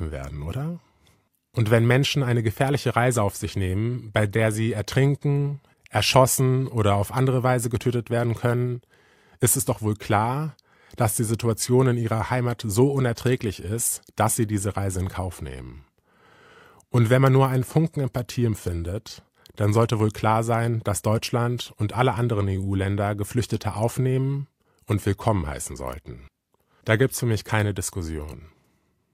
werden, oder? Und wenn Menschen eine gefährliche Reise auf sich nehmen, bei der sie ertrinken, erschossen oder auf andere Weise getötet werden können, ist es doch wohl klar, dass die Situation in ihrer Heimat so unerträglich ist, dass sie diese Reise in Kauf nehmen. Und wenn man nur einen Funken Empathie empfindet, dann sollte wohl klar sein, dass Deutschland und alle anderen EU-Länder Geflüchtete aufnehmen und willkommen heißen sollten. Da gibt es für mich keine Diskussion.